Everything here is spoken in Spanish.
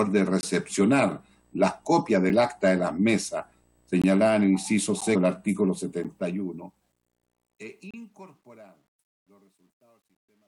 de recepcionar, las copias del acta de las mesas, señalada en el inciso sexto del artículo 71, e incorporar los resultados del sistema